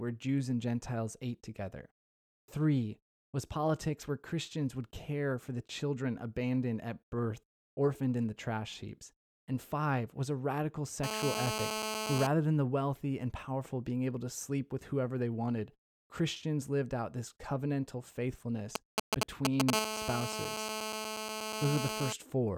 where Jews and Gentiles ate together, three, was politics where Christians would care for the children abandoned at birth, orphaned in the trash heaps. And five was a radical sexual ethic where rather than the wealthy and powerful being able to sleep with whoever they wanted, Christians lived out this covenantal faithfulness between spouses. Those were the first four.